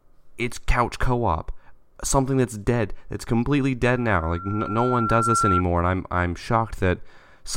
it's couch co-op, something that's dead, that's completely dead now. Like no, no one does this anymore, and I'm I'm shocked that